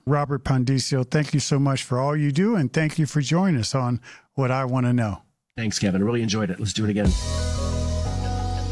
Robert Pondiscio, thank you so much for all you do and thank you for joining us on What I Want to Know. Thanks, Kevin. I really enjoyed it. Let's do it again.